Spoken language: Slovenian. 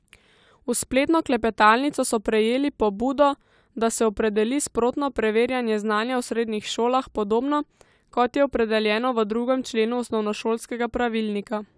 V spletno klepetalnico so prejeli pobudo, da se opredeli sprotno preverjanje znanja v srednjih šolah podobno, kot je opredeljeno v drugem členu osnovnošolskega pravilnika.